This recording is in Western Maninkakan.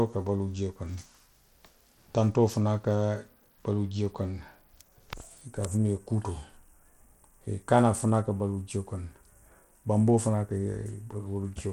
ka baluu jiuo kono le, tantoo fanaŋ ka baluu jio kono le. i ka a fo miŋ ye kuutoo, kanaa fanaŋ ka baluu jio kono le, banboo fanaŋ ka baluu jio